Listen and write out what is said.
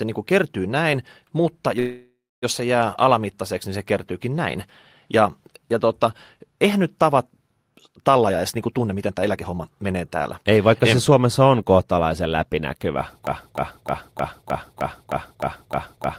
se niinku kertyy näin, mutta jos se jää alamittaiseksi, niin se kertyykin näin. Ja, ja tota, ehnyt tavat tallaaja edes niin kuin tunne, miten tämä eläkehomma menee täällä. Ei, vaikka en... se Suomessa on kohtalaisen läpinäkyvä